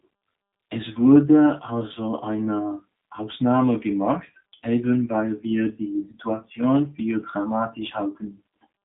Es wurde also eine Ausnahme gemacht, eben weil wir die Situation für dramatisch halten.